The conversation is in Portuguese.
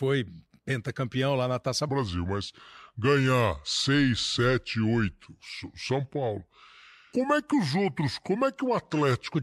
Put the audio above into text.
foi pentacampeão lá na Taça Brasil, mas ganhar 6, 7, 8, São Paulo. Como é que os outros, como é que o Atlético